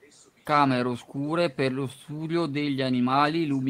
camere oscure per lo studio degli animali